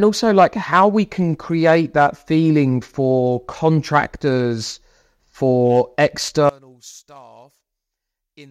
also like how we can create that feeling for contractors, for external staff in